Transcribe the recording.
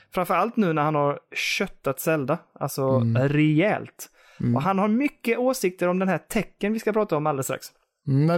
framförallt nu när han har köttat Zelda, alltså mm. rejält. Mm. Och han har mycket åsikter om den här tecken vi ska prata om alldeles strax. Mm, nej,